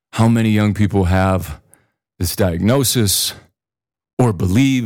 how many young people have this diagnosis or believe